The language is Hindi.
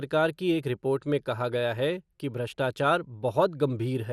सरकार की एक रिपोर्ट में कहा गया है कि भ्रष्टाचार "बहुत गंभीर"